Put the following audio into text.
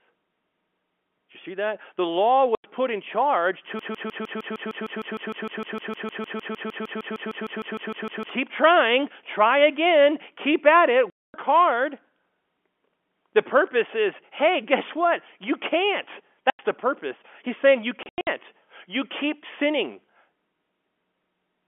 Do you see that? The law was put in charge to keep trying, try again, keep at it, hard. The purpose is hey, guess what? You can't. That's the purpose. He's saying you can't. You keep sinning.